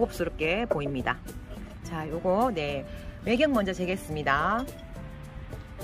고급스럽게 보입니다 자 요거 네 외경 먼저 재겠습니다